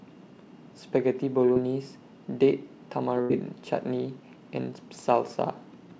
Spaghetti Bolognese Date Tamarind Chutney and Salsa